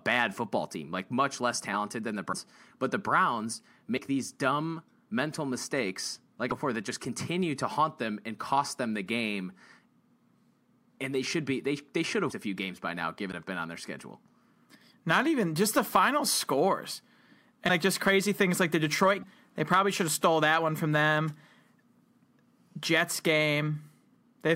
bad football team, like much less talented than the Browns, but the Browns make these dumb mental mistakes, like before, that just continue to haunt them and cost them the game. And they should be they they should have a few games by now, given have been on their schedule. Not even just the final scores, and like just crazy things like the Detroit they probably should have stole that one from them. Jets game. They've